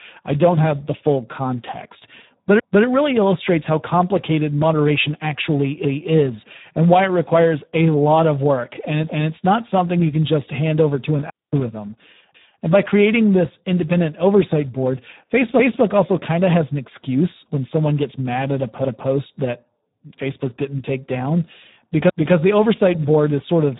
I don't have the full context. But it really illustrates how complicated moderation actually is and why it requires a lot of work, and it's not something you can just hand over to an algorithm. And by creating this independent oversight board, Facebook also kind of has an excuse when someone gets mad at a post that Facebook didn't take down because the oversight board is sort of